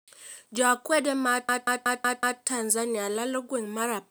Jo akwede ma Tanzania lalo gweng' mar